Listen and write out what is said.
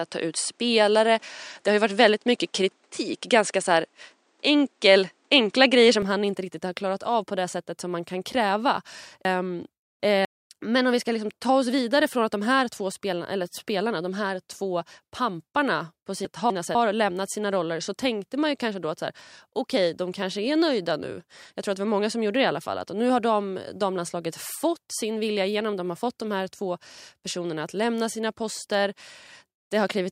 att ta ut spelare. Det har ju varit väldigt mycket kritik. Ganska så enkel enkla grejer som han inte riktigt har klarat av på det sättet som man kan kräva. Ehm, men om vi ska liksom ta oss vidare från att de här två spelarna, eller spelarna, de här två pamparna på sina sätt har lämnat sina roller så tänkte man ju kanske då att så okay, de kanske är nöjda nu. Jag tror att det var många som gjorde det i alla fall. Att nu har de, damlandslaget fått sin vilja igenom. De har fått de här två personerna att lämna sina poster. Det har klivit